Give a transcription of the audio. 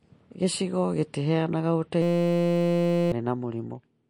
Gĩcigo gĩtiheanaga ũteithio marĩ na mũrimũ